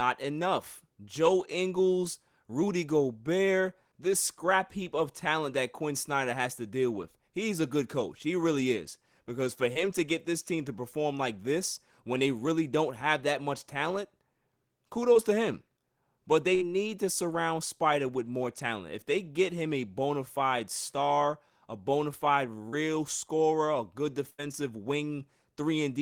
not enough. Joe Ingles, Rudy Gobert, this scrap heap of talent that Quin Snyder has to deal with. He's a good coach. He really is. Because for him to get this team to perform like this when they really don't have that much talent, kudos to him. But they need to surround Spider with more talent. If they get him a bona fide star, a bona fide real scorer, a good defensive wing 3 and